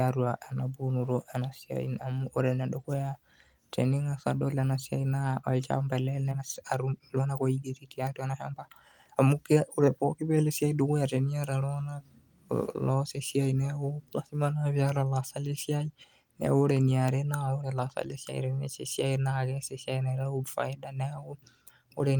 tiatua eena pukunoto eena siai amuu oore enedukuya, tening'asa adol eena siai naa olchamba ele keng'asi aatum iltung'anak oigeri tiatua eele shamba amuu pooki peyie elo esiai dukuya teniata iltung'anak loas esiai niaku lazima naa peyie iata ilaasak lesiai, naa oore eniare oore ilasak lesiai tenias esiai naa kias esiai naitau faida niaku oore